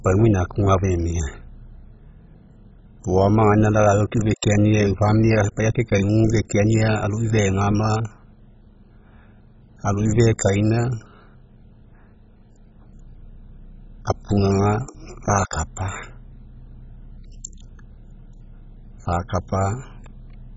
pauma igakuga femia, foama gaina, lau au akiu fekeania, eu kapai ake kaigugu fekeania, aloi fegama, aloi fekaina, apuga ga, fakapa, fokapa,